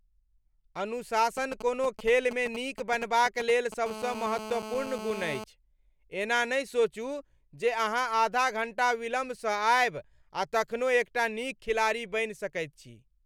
अनुशासन कोनो खेलमे नीक बनबाक लेल सबसँ महत्वपूर्ण गुण अछि। एना नहि सोचू जे अहाँ आधा घण्टा विलम्बसँ आयब आ तखनो एकटा नीक खिलाड़ी बनि सकैत छी।